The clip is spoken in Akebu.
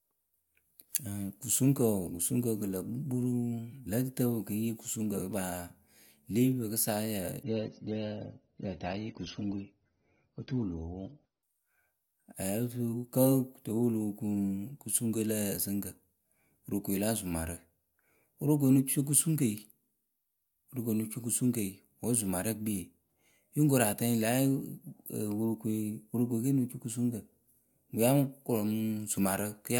Kusuŋkǝ wǝǝ, kusuŋkǝ kɨ lǝ kpuŋkpuruŋ. Lǝ̌ ǝtɨtǝpǝ pɨ ke ŋ yee kusuŋkǝ paa le epimǝpɨ sa yǝ tɨ ya yée yee kusuŋkǝ we. Oturu wǝ loo poŋ Kǝ́ kɨto wǝ́ wǝ lo po kuŋ kusuŋkǝ lǝ ǝsɨŋkǝ? Worokoe la zʊmarǝ, Wworokoe ŋ no co kusuŋkǝe worokoe ŋ no co kusuŋke wǝ́ zʊmarǝ gbie. Yǝ ŋ koru atɛŋ ŋlǝ ya ǝ worokoe worokoe ke ŋ no co kusuŋkǝ kɨ la mɨ kɔlʊ mɨ zɔmarǝ kɨ la